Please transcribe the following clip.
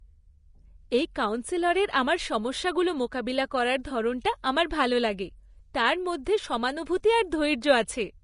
এই কাউন্সেলরের আমার সমস্যাগুলো মোকাবিলা করার ধরনটা আমার ভালো লাগে। তাঁর মধ্যে সমানুভূতি আর ধৈর্য আছে।